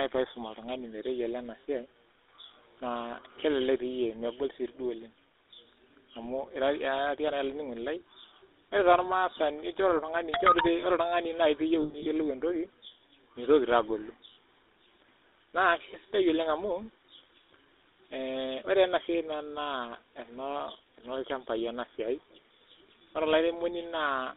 tenaisum oltung'ani metayiolo ena siai naa kelelek megol sii duo oleng amu ore ormasani ore oltung'ani pee eyieu niyiolou entoki mitoki agolu naa kisidai oleng amu ore enasiai naa enoo ilchambai ena siai ore olairemoni naa